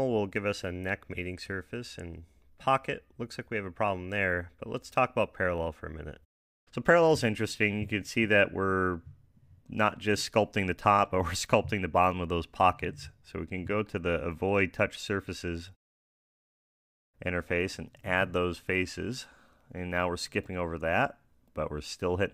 will give us a neck mating surface, and pocket looks like we have a problem there, but let's talk about parallel for a minute. So parallel is interesting. You can see that we're not just sculpting the top, but we're sculpting the bottom of those pockets. So we can go to the avoid touch surfaces interface and add those faces. And now we're skipping over that, but we're still hitting